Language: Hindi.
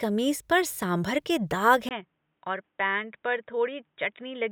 कमीज पर सांभर के दाग हैं और पैंट पर थोड़ी चटनी लगी